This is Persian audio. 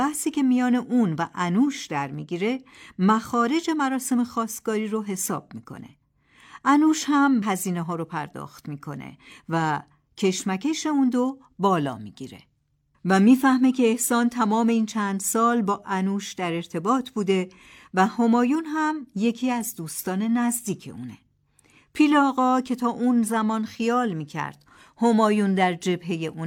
بحثی که میان اون و انوش در میگیره مخارج مراسم خواستگاری رو حساب میکنه انوش هم هزینه ها رو پرداخت میکنه و کشمکش اون دو بالا میگیره و میفهمه که احسان تمام این چند سال با انوش در ارتباط بوده و همایون هم یکی از دوستان نزدیک اونه پیل آقا که تا اون زمان خیال میکرد همایون در جبهه اونه